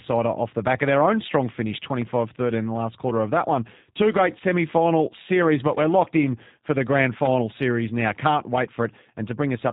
decider off the back of their own strong finish, 25 13 in the last quarter of that one. Two great semi final series, but we're locked in for the grand final series now. Can't wait for it. And to bring us